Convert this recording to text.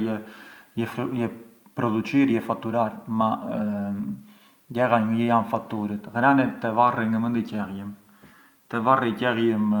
je produçir, je faturar ma gjella ngë jan faturët, ghranet te varri ngë mënd i qelljëm, te varri qelljëm